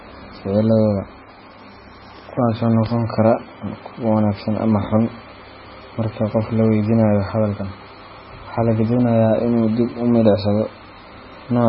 ficilladiisa – kuwaas oo noqon kara kuwo wanaagsan ama kuwo xun. Marka qof la weydiiyo su’aal ku saabsan noloshiisa, waxaa la rajaynayaa inuu dib u milicsado